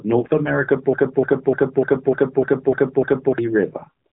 North America border River.